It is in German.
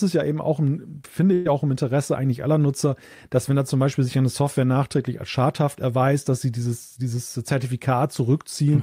ist ja eben auch, finde ich, auch im Interesse eigentlich aller Nutzer, dass wenn da zum Beispiel sich eine Software nachträglich als schadhaft erweist, dass sie dieses, dieses Zertifikat zurückziehen. Und